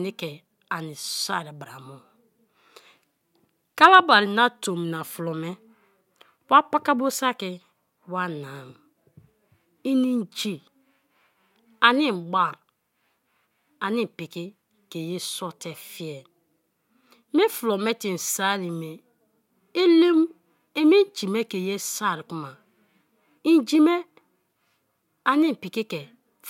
meni ke ani soor bra mo? Kalahari na tomna flo me wa paka bo saki wa nam ini inji ani ba, ani piki ke ye so te fiea, me flo mete in soor ye me elem en me jime ke ye soor kma, inji me anj piki ke